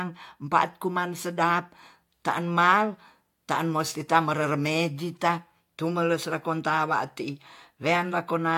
patkuman sedap ta'an mal ta'an mosti tamba reremei jita tumeles rakon tawa te'i lean lakon